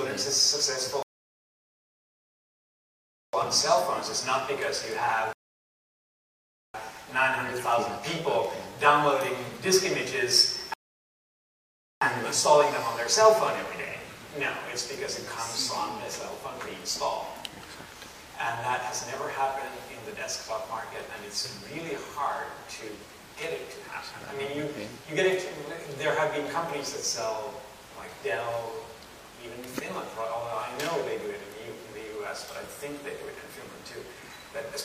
Linux is successful on cell phones is not because you have 900,000 people downloading disk images and installing them on their cell phone every day. No, it's because it comes on the cell phone pre-installed. And that has never happened in the desktop market, and it's really hard to get it to happen. I mean, you, you get it, to, there have been companies that sell, like Dell, even in Finland, although I know they do it in the US, but I think they do it